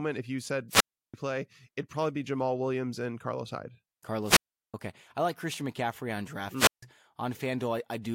moment. If you said you play, it'd probably be Jamaal Williams and Carlos Hyde. Carlos Okay, I like Christian McCaffrey on mm-hmm. Mm-hmm. On FanDuel, I, I, do